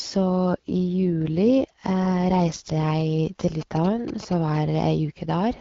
Så i juli reiste jeg til Litauen, så var ei uke der.